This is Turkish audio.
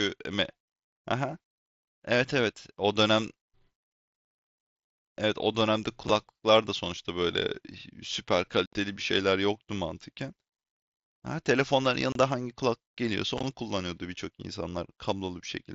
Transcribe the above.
e, me- aha evet evet o dönem evet o dönemde kulaklıklar da sonuçta böyle süper kaliteli bir şeyler yoktu mantıken. Ha, telefonların yanında hangi kulaklık geliyorsa onu kullanıyordu birçok insanlar kablolu bir şekilde.